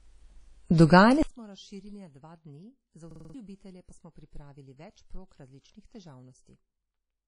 Dogajanje smo razširili na dva dni, za ljubitelje pa smo pripravili več prog različnih težavnosti.